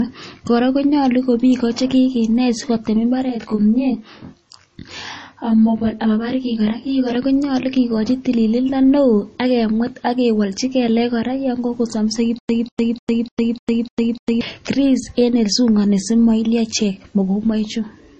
Kora konyolu kobi koche biik kinet sikotil mbaret komie amabar kii kora, kii kora konyolu kikochi tililindo neoo akemwet, akewalji kelek kora yen kakosamsakitun grease eng' ole sungukani sima ilio ichek mokombaichu.